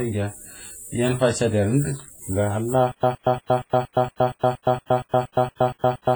ngəa ya fasadaya rə ngəndə, ga halla